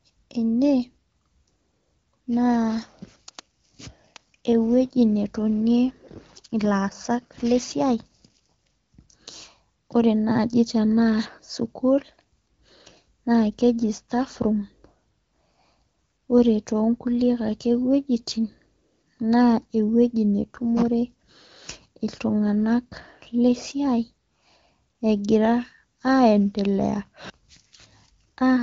ene na ewueji netonie laasak lesiai ore naniitanaa sukul na keji staffroom ore tonkulie wuejitin nakeji ewoi netumore ltunganak lesiai egira aendelea